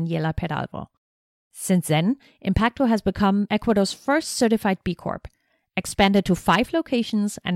Daniela Peralvo. Since then, Impaqto has become Ecuador's first certified B Corp expanded to five locations, and